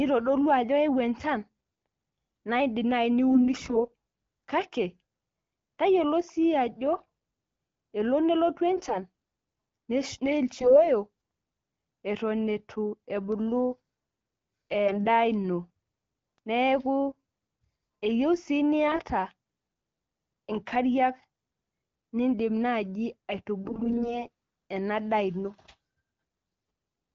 tenitodolua ajo eewuo enchan, na idim nai niunisho kake, tayiolo si ajo elo nelotu enchan, netioyo eton itu ebulu endaa ino. Neeku eyieu si niata inkariak nidim naji aitubulunye enadaa ino.